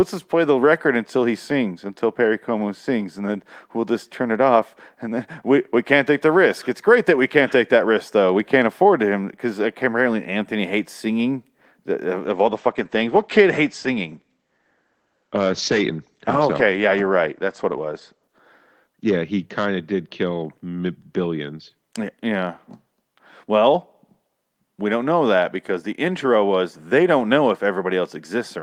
let's just play the record until he sings, until Perry Como sings, and then we'll just turn it off. And then we, we can't take the risk. It's great that we can't take that risk, though. We can't afford him because uh, apparently Anthony hates singing of all the fucking things. What kid hates singing? Uh, Satan. Himself. okay, yeah, you're right. That's what it was. Yeah, he kind of did kill billions. Yeah. Well, we don't know that because the intro was they don't know if everybody else exists or